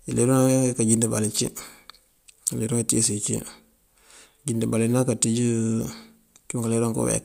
Iliroŋ kandibali cí eliroŋ itíis cí. Indibali cíwun kaliroŋ kayeek,